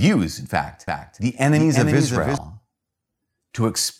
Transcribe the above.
use, in fact, the enemies of Israel to expose